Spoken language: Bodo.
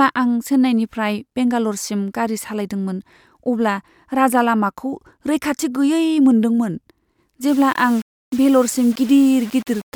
आं चेन्नाईनिफ्राय बेंगाल'रसिम गारि सालायदोंमोन, अब्ला राजालामाखौ रैखाथि गैयै मोनदोंमोन, जेब्ला आं भेल'रसिम गिदिर गिदिर